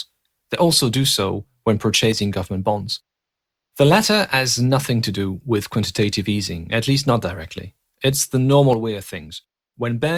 they also do so when purchasing government bonds. The latter has nothing to do with quantitative easing, at least not directly. It's the normal way of things. When